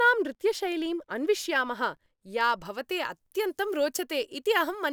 नृत्यशैलीम् अन्विष्यामः या भवते अत्यन्तं रोचते इति अहं